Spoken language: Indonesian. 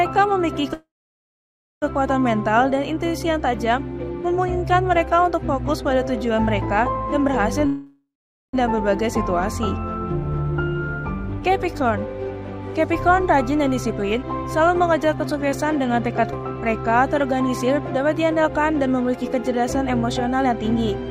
Mereka memiliki kekuatan mental dan intuisi yang tajam, memungkinkan mereka untuk fokus pada tujuan mereka dan berhasil dalam berbagai situasi. Capricorn Capricorn rajin dan disiplin, selalu mengejar kesuksesan dengan tekad Mereka terorganisir, dapat diandalkan, dan memiliki kecerdasan emosional yang tinggi,